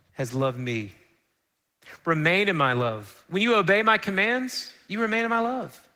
has loved me. Remain in my love. When you obey my commands, you remain in my love,